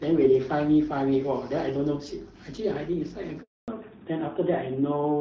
then when they finally find me !wah! then I don't know is it actually I hiding inside the girl's toilet then after that I know